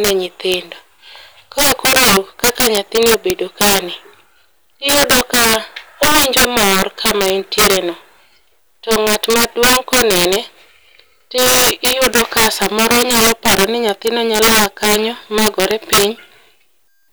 ne nyithindo. Ka koro kaka nythini obedo kani , iyudo ka owinjo mor kama entiere no to ng'at maduong' konene ti iyudo ka samoro onyalo paro ni nyathina nyalo aa kanyo magore piny